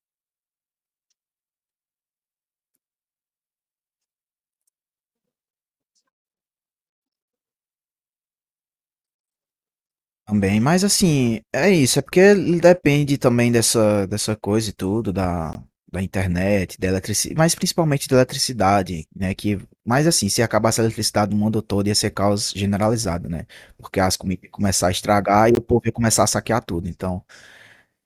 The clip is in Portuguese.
Também, mas assim, é isso, é porque depende também dessa, dessa coisa e tudo, da, da internet, da eletricidade, mas principalmente da eletricidade, né? Que, mas assim, se acabasse a eletricidade no mundo todo, ia ser caos generalizado, né? Porque as comidas iam começar a estragar e o povo ia começar a saquear tudo, então.